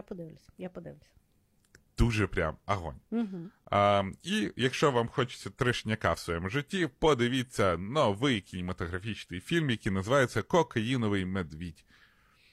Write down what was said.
подивлюсь. Я подивлюсь дуже прям агонь. Угу. А, І якщо вам хочеться тришняка в своєму житті, подивіться новий кінематографічний фільм, який називається Кокаїновий медвідь.